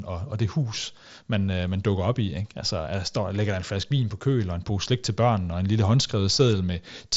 og, og det hus, man, øh, man dukker op i. Ikke? Altså, der står, lægger der en flaske vin på køl, og en pose slik til børnene, og en lille håndskrevet seddel med